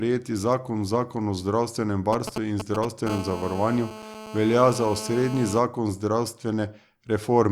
nesprejeti zakon, zakon o zdravstvenem varstvu in zdravstvenem zavarovanju, velja za osrednji zakon zdravstvene reforme.